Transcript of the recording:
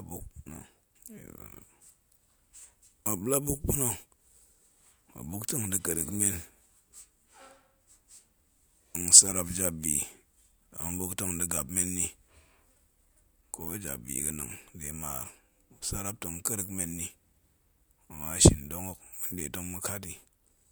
buk muop la buk pa̱na̱ muop buk tong da̱ kerrek neb tong sarap jabbi tong buk tong da̱ gap men nni, ko jabbi ga̱nang de maar, muop sarap tong kerrek men nni, kuma shindong hok ma̱nɗe tong ma̱kat yi,